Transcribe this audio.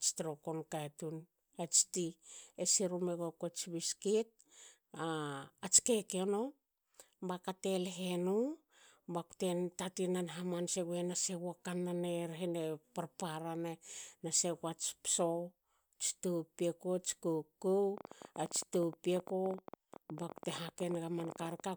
trokon katun ats ti. E siru mega kuats bisket. a ats kekeno. baka te lehe nu bakte na tati nan hamanse gue nase gua kannan e rehe ne parparana, nase guats poso. ats topioko tskokou. ats topioko bakte hake niga man karke